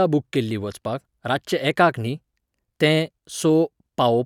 Book केल्ली वचपाक, रातचे एकाक न्ही? तें, सो, पावोवपाक